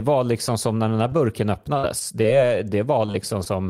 var liksom som när den här burken öppnades. Det, det var liksom som...